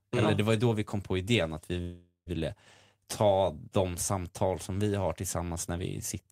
Mm. Eller det var då vi kom på idén att vi ville ta de samtal som vi har tillsammans när vi sitter